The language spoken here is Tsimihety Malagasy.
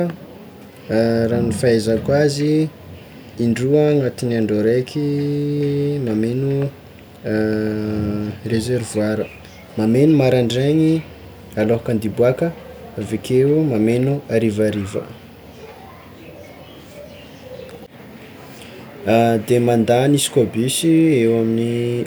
raha ny fahaizako azy indroa agnatin'ny andro araiky mameno reservoara mameno maraindraigny aloka ande hiboaka avekeo mameno harivariva, de mandany izy koa bus eo amin'ny